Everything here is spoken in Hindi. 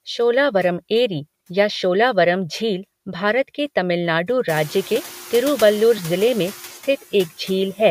शोलावरम एरी या शोलावरम झील भारत के तमिलनाडु राज्य के तिरुवल्लुर ज़िले में स्थित एक झील है।